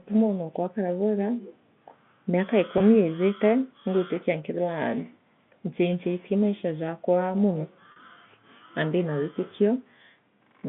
tu mwanokwa akara bweega miaka ikumi iijite ngwitikia nkeethira chinchiitie maicha jakwa mono naa ndira wiitikio